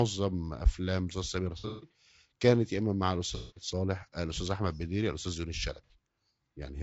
معظم افلام استاذ سمير صدقي كانت يا اما مع الاستاذ صالح آه، الاستاذ احمد بديري الاستاذ يونس شلبي يعني